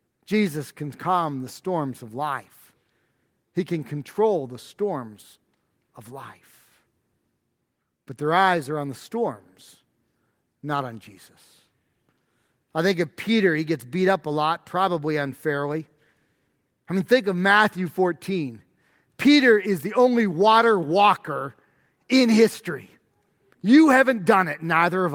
Jesus can calm the storms of life. He can control the storms of life. But their eyes are on the storms, not on Jesus. I think of Peter, he gets beat up a lot, probably unfairly. I mean, think of Matthew 14. Peter is the only water walker in history. You haven't done it, neither have